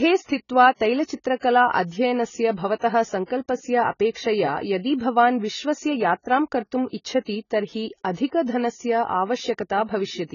स्थित्वा तैलचित्रकला अध्ययनस्य भवतः सङ्कल्पस्य अपेक्षया यदि भवान् विश्वस्य यात्रां कर्तुम् इच्छति तर्हि अधिक धनस्य आवश्यकता भविष्यति।